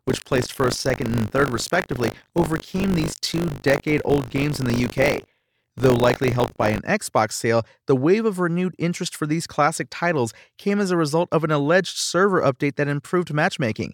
which placed first, second, and third respectively, overcame these two decade old games in the UK. Though likely helped by an Xbox sale, the wave of renewed interest for these classic titles came as a result of an alleged server update that improved matchmaking.